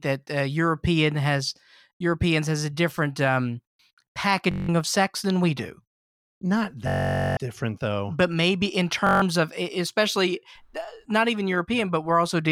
that uh, European has Europeans has a different um, packaging of sex than we do. Not that different, though. But maybe in terms of, especially, uh, not even European, but we're also